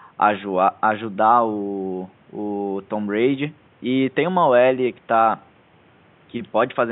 ajudar o, o Tom Brady. E tem uma L que está que pode fazer